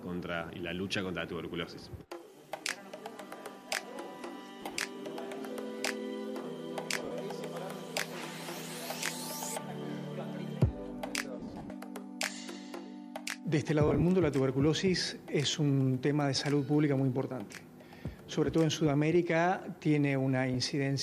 contra y la lucha contra la tuberculosis. De este lado del mundo, la tuberculosis es un tema de salud pública muy importante. Sobre todo en Sudamérica tiene una incidencia